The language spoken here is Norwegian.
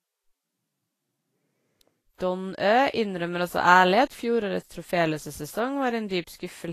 Don Ø innrømmer også ærlig at fjorårets troféløse sesong var en dyp skuffelse.